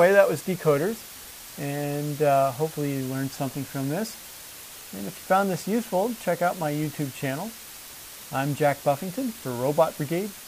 that was decoders. And uh, hopefully you learned something from this. And if you found this useful, check out my YouTube channel. I'm Jack Buffington for RobotBrigade.com.